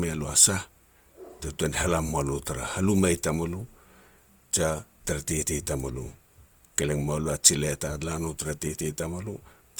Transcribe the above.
mea lo a sah, te tuan ha la me mea lo tara haluma i tamulo je tara tete tamulo, keleng me moa lo a ji leta la na tar tete tamulo